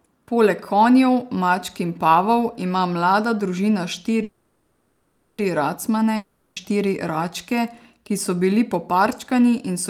Poleg konjev, mačk in pavov ima mlada družina štiri racmane štiri račke, ki so bili poparčkani in